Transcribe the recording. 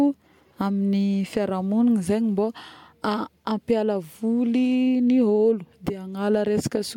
amin'ny fiarahamognina mbô˂hesitation˃ ampialavoly ny ôlo de magnala resaka